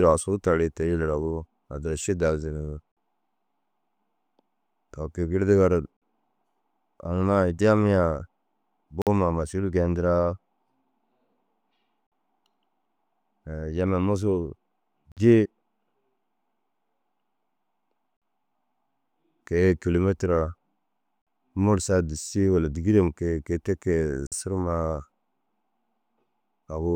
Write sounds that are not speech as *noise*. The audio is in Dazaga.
duro asuu tarii te- u jilla agu addira ši daazu ni. Agu kôi gurdiga ru aŋ ai jamiyaa bu huma masûul geeyindiraa *hesitation* jamiya musuu jii kôi kilomerira mur saa disii gor walla dîgirem kee kôi te kee suru ma agu